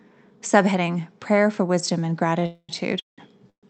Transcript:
Subheading Prayer for Wisdom and Gratitude.